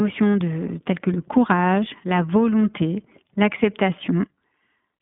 émotions de, telles que le courage, la volonté, l'acceptation,